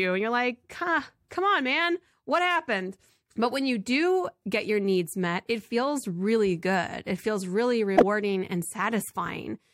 you and you're like, huh, come on, man, what happened? But when you do get your needs met, it feels really good. It feels really rewarding and satisfying.